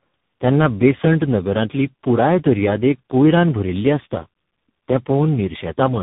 तेन्ना बेसंट नगरांतली पुराय दर्यादेग कोयरान भरिल्ली आसता, तें पळोवन निरशेता मन.